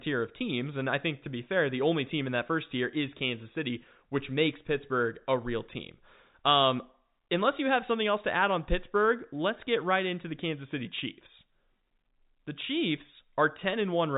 tier of teams. And I think, to be fair, the only team in that first tier is Kansas City, which makes Pittsburgh a real team. Um, unless you have something else to add on Pittsburgh, let's get right into the Kansas City Chiefs. The Chiefs are 10 and 1